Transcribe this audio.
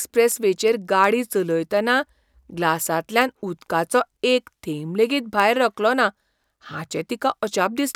एक्सप्रॅसवेचेर गाडी चलयतना ग्लासांतल्यान उदकाचो एक थेंब लेगीत भायर रकलोना हाचें तिका अजाप दिसलें.